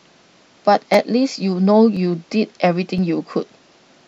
but at least you'll know you did everything you could